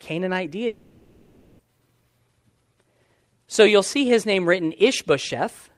Canaanite deity So you'll see his name written Ishbosheth,